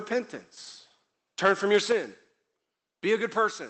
repentance. Turn from your sin. Be a good person.